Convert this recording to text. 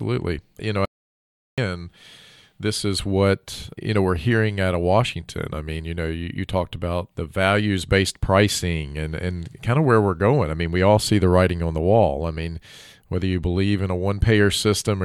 Absolutely. You know, I again, this is what you know we're hearing out of Washington. I mean, you know, you, you talked about the values based pricing and and kind of where we're going. I mean, we all see the writing on the wall. I mean, whether you believe in a one payer system or